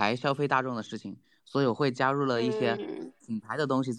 牌消费大众的事情，所以我会加入了一些品牌的东西